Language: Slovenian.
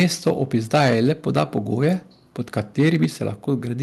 Mesto ob izdaji le poda pogoje, pod katerimi se lahko gradi.